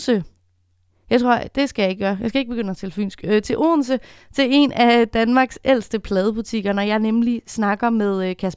Jeg tror, det skal jeg ikke gøre. Jeg skal ikke begynde at tale fynsk. Øh, til Odense, til en af Danmarks ældste pladebutikker, når jeg nemlig snakker med øh, Kasper